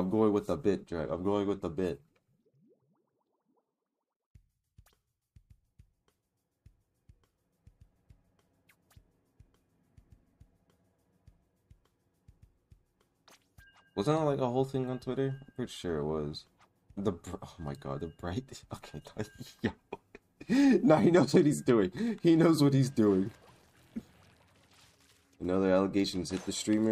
I'm going with the bit, Jack. I'm going with the bit. Wasn't that like a whole thing on Twitter? I'm pretty sure it was. The oh my god, the bright. Okay, yeah. now he knows what he's doing. He knows what he's doing. Another allegations hit the streamer.